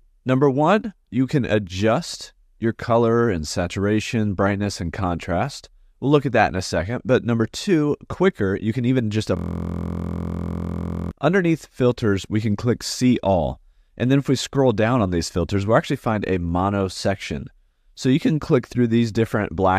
Number one, you can adjust your color and saturation, brightness, and contrast. We'll look at that in a second. But number two, quicker, you can even just Underneath filters, we can click see all. And then if we scroll down on these filters, we'll actually find a mono section. So you can click through these different black